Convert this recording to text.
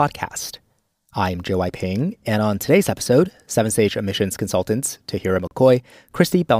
Podcast. I'm JY Ping, and on today's episode, Seven Sage emissions consultants Tahira McCoy, Christy